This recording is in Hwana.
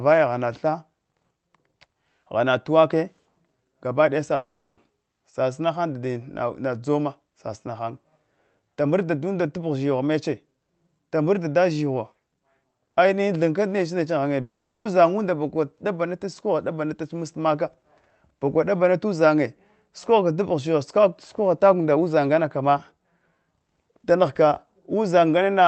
Navaya ghana tha, ghana tuwaka gabaɗaya sasina sasina han dadin nadzoma sasina han, kamar dalunda tapgha zhigh meche, kamar dada zhgha aimhi thinka neche neche ushanya da mɓakuɗ ɗabanata sukogha ɗabanatach mustanmaka, bagwa ɗabanatana uzhannye sukogh da pgh zhighwe, sukogh-sukogh sukogh na tag ndu uzhan ngana kana da nghaka uzhan ngana na